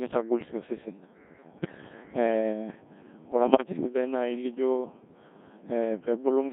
nitagol si osesen ,ee ore oramati sidai lijo ee pebulu